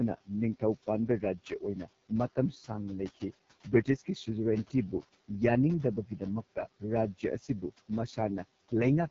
ꯑꯃꯅ ꯅꯤꯡꯊꯧ ꯄꯥꯟꯕ ꯔꯥꯖ꯭ꯌ ꯑꯣꯏꯅ ꯃꯇꯝ ꯁꯥꯡꯅ ꯂꯩꯈꯤ, ꯕ꯭ꯔꯤꯇꯤꯁꯀꯤ ꯁꯨꯖꯔꯦꯟꯇꯤꯕꯨ ꯌꯥꯅꯤꯡꯗꯕꯒꯤꯗꯃꯛꯇ ꯔꯥꯖ꯭ꯌ ꯑꯁꯤꯕꯨ ꯃꯁꯥꯅ